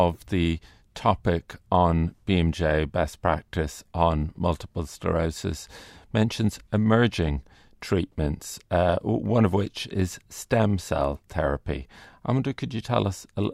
of the topic on BMJ best practice on multiple sclerosis mentions emerging treatments, uh, one of which is stem cell therapy. I wonder, could you tell us a little